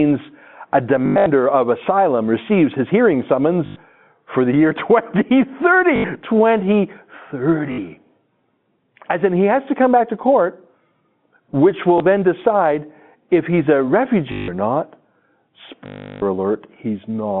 means a demander of asylum receives his hearing summons for the year 2030. 2030. As in, he has to come back to court, which will then decide if he's a refugee or not. Spoiler alert, he's not.